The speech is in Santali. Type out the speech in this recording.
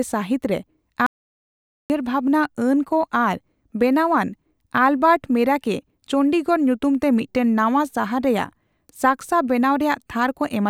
ᱥᱟᱹᱦᱤᱛ ᱨᱮ, ᱩᱭᱦᱟᱹᱨᱵᱦᱟᱵᱱᱟ ᱟᱱ ᱠᱚ ᱟᱨ ᱵᱮᱱᱟᱣᱟᱱ ᱟᱞᱵᱟᱨᱴ ᱢᱮᱨᱟᱠᱮ ᱪᱚᱱᱰᱤᱜᱚᱲ ᱧᱩᱛᱩᱢ ᱛᱮ ᱢᱤᱫᱴᱟᱝ ᱱᱟᱣᱟ ᱥᱟᱦᱟᱨ ᱨᱮᱭᱟᱜ ᱥᱟᱠᱥᱟ ᱵᱮᱱᱟᱣ ᱨᱮᱭᱟᱜ ᱵᱷᱟᱨ ᱠᱚ